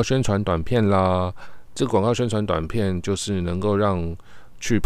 宣传短片啦，这个广告宣传短片就是能够让去